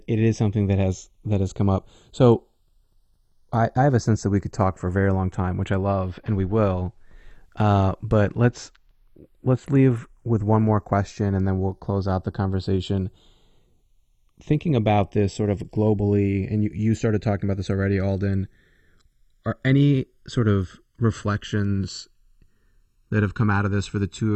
it is something that has that has come up. So I, I have a sense that we could talk for a very long time, which I love, and we will. Uh, but let's let's leave with one more question, and then we'll close out the conversation. Thinking about this sort of globally, and you, you started talking about this already, Alden. Are any sort of reflections that have come out of this for the two